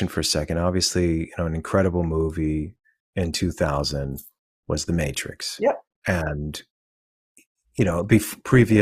for a second, obviously, you know, an incredible movie in 2000 was The Matrix. Yep. And you know, be- previous